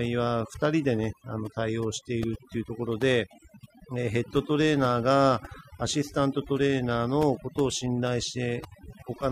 前は2人でね、あの対応しているっていうところで、えヘッドトレーナーがアシスタントトレーナーのことを信頼しておか